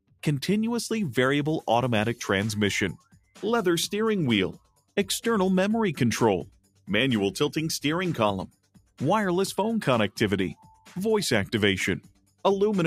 Continuously variable automatic transmission, leather steering wheel, external memory control, manual tilting steering column, wireless phone connectivity, voice activation, aluminum